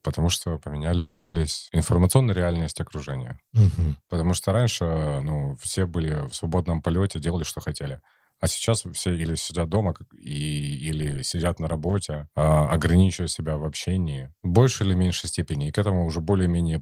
потому что поменялись информационная реальность окружения. Угу. Потому что раньше, э, ну, все были в свободном полете, делали, что хотели. А сейчас все или сидят дома, и, или сидят на работе, а, ограничивая себя в общении в большей или меньшей степени. И к этому уже более-менее